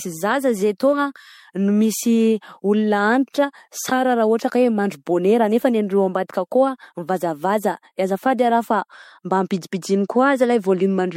zaza zay tao a no misy olona antitra! _x000D_ Sara raha ohatra ka hoe mandry bônera nefa andrô ambadika akao mivazavaza, de azafady a raha fa mba ampidimpidino koa zalah volume andreo